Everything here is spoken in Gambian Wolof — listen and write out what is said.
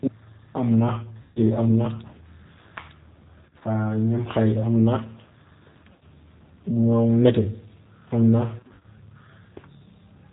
am na lii am na même xay am na ñoom nete am na